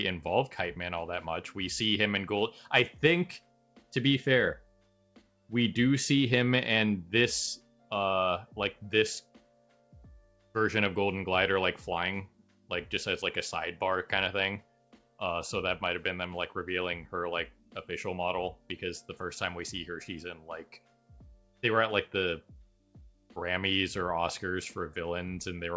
involve Kite Man all that much. We see him in Gold. I think, to be fair, we do see him and this, uh, like this version of Golden Glider like flying, like just as like a sidebar kind of thing. Uh, so that might have been them like revealing her like official model because the first time we see her, she's in like they were at like the Grammys or Oscars for villains, and they were